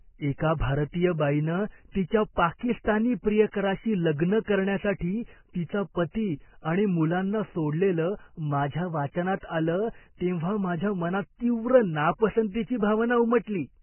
एका भारतीय बाईनं तिच्या पाकिस्तानी प्रियकराशी लग्न करण्यासाठी तिचा पती आणि मुलांना सोडलेलं माझ्या वाचनात आलं तेव्हा माझ्या मनात तीव्र नापसंतीची भावना उमटली.